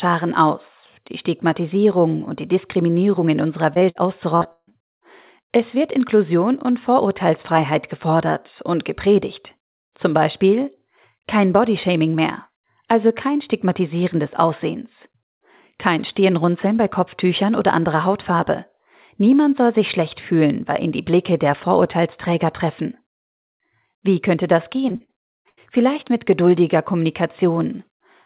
Heerscharen aus, die Stigmatisierung und die Diskriminierung in unserer Welt auszurotten. Es wird Inklusion und Vorurteilsfreiheit gefordert und gepredigt. Zum Beispiel kein Bodyshaming mehr, also kein stigmatisierendes Aussehens. Kein Stirnrunzeln bei Kopftüchern oder anderer Hautfarbe. Niemand soll sich schlecht fühlen, weil ihn die Blicke der Vorurteilsträger treffen. Wie könnte das gehen? Vielleicht mit geduldiger Kommunikation,